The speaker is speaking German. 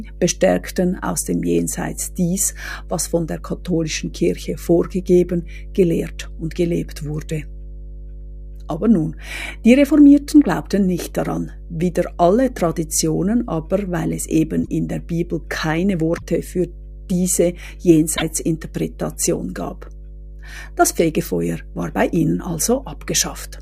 bestärkten aus dem Jenseits dies, was von der katholischen Kirche vorgegeben, gelehrt und gelebt wurde. Aber nun, die Reformierten glaubten nicht daran, wieder alle Traditionen, aber weil es eben in der Bibel keine Worte für diese Jenseitsinterpretation gab. Das Fegefeuer war bei ihnen also abgeschafft.